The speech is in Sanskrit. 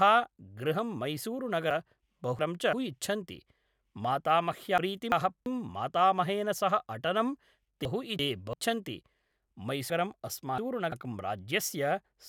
गृहं मैसूरुनगरं च बहु इच्छन्ति मातामह्याः प्रीतिं मातामहेन सह अटनं ते बहु इच्छन्ति मैसूरुनगरम् अस्माकं राज्यस्य